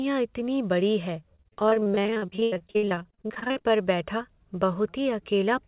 इतनी बड़ी है और मैं अभी अकेला घर पर बैठा, बहुत ही अकेलापन